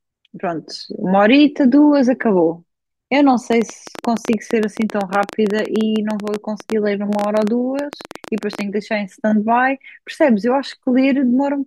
pronto, uma horita, duas, acabou. Eu não sei se consigo ser assim tão rápida e não vou conseguir ler uma hora ou duas e depois tenho que deixar em stand-by. Percebes? Eu acho que ler demora um